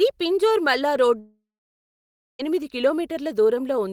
పింజోర్ మల్లా రోడ్లో ఎనిమిది కిలోమీటర్ల దూరంలో